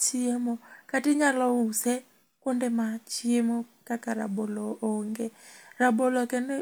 chiemo kata inyalo u se kwonde ma chiemo kaka rabolo onge rabolo kendo